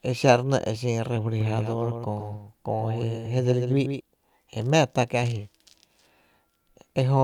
e xa re nɇ e xin re frigerador köö köö je dseli gUíi’ jé jmⱥⱥ tá kiä’ ji ejö